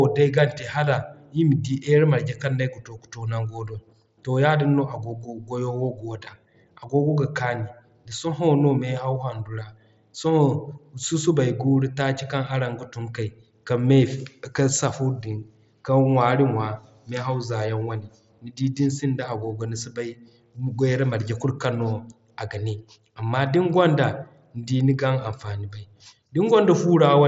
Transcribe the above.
day gan te hala ii ma di heura marje kaŋ no ay ga te ka to nango do. To yaadin Agogo goyo goo da. Agogo ga kaani, sohõ no mehaw handu ra, sohõ susubay guuru taaci kaŋ araŋ ga tun kay ka me ka safur din, ka ŋwaari ŋwa mehaw za yaŋ wane, nidi din sinda Agogo ni si bay heura marje kulu kaŋ no a ga ne amma din gonda, nidi ni gan anfani bay. Din gonda Fu ra